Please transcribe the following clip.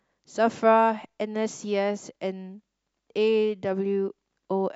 SAFRA N S C S and A W O